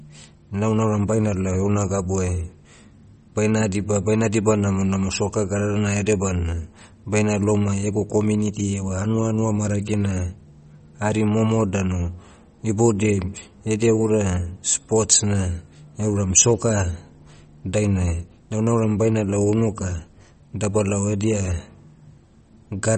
lau nauram bainala heuna gabuai, baina diba- baina diba namonamo soccer gadarana na edebana, baina lou mai egu community eva hanuanua maragina, hari momo danu, iboudiai, edia ura, sports na, euram soccer, dainai, lau nauram bainala unuka, dabalao edia,